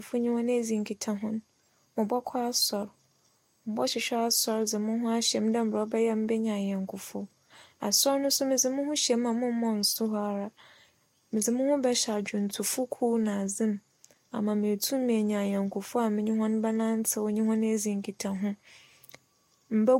nye hͻn edzi nkitaho no, mobͻkͻ asͻr, mobͻhwehwɛ asͻr dze moho ahyɛ mu dɛ mbrɛ ͻbɛyɛ a mebenya anyɛnkofo. Asͻr no so medze moho hyɛ mu a memma ͻnnso hͻ ara. Medze moho bɛhyɛ adwontofo kuw na adze mu, ama meetu enya anyɛnkofo a menye hͻn bɛnantsew nye hͻn edzi nkitaho. Mbabun